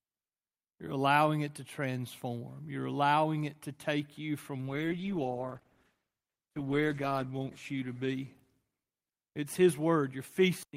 You're allowing it to transform. You're allowing it to take you from where you are to where God wants you to be. It's His Word. You're feasting